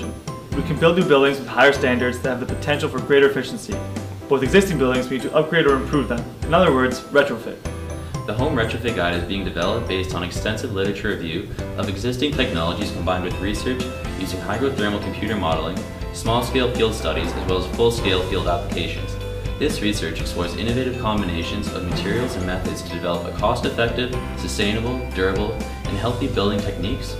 We can build new buildings with higher standards that have the potential for greater efficiency. Both existing buildings we need to upgrade or improve them. In other words, retrofit. The Home Retrofit Guide is being developed based on extensive literature review of existing technologies combined with research using hygrothermal computer modeling, small-scale field studies, as well as full-scale field applications. This research explores innovative combinations of materials and methods to develop a cost-effective, sustainable, durable, and healthy building techniques,